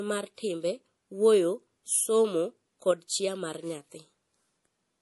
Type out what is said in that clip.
mar timbe, wuoyo, somo, kod chia mar nyathi.